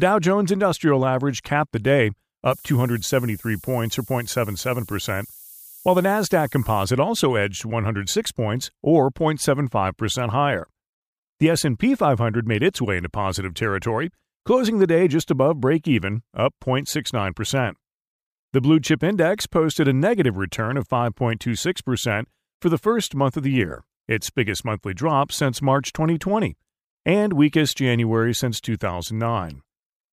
Dow Jones Industrial Average capped the day up 273 points or 0.77%, while the Nasdaq Composite also edged 106 points or 0.75% higher. The S&P 500 made its way into positive territory, closing the day just above break even, up 0.69%. The blue chip index posted a negative return of 5.26% for the first month of the year, its biggest monthly drop since March 2020, and weakest January since 2009.